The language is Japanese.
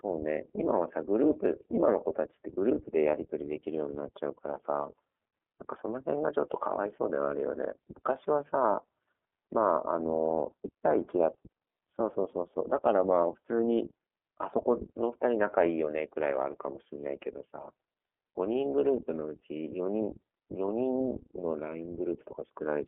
そうね。今はさ、グループ、今の子たちってグループでやり取りできるようになっちゃうからさ、なんかその辺がちょっとかわいそうではあるよね。昔はさ、まあ、あの、1対1だ。そうそうそうそう。だからまあ、普通に、あそこの2人仲いいよね、くらいはあるかもしれないけどさ、5人グループのうち4人、4人の LINE グループとか作られち